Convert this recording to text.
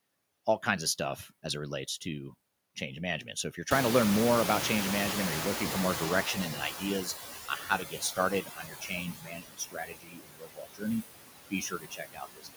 all kinds of stuff as it relates to change management. So if you're trying to learn more about change management or you're looking for more direction and ideas on how to get started on your change management strategy and your overall journey, be sure to check out this